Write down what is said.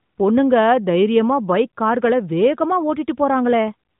பொண்ணுங்க தைரியமா பைக், கார்களை வேகமாக ஓட்டிட்டுப் போறாங்களே..